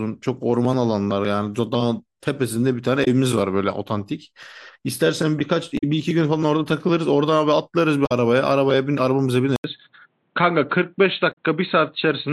çok orman alanlar yani dağın tepesinde bir tane evimiz var böyle otantik. İstersen birkaç bir iki gün falan orada takılırız. Oradan abi atlarız bir arabaya. Arabaya bin arabamıza bineriz. Kanka 45 dakika bir saat içerisinde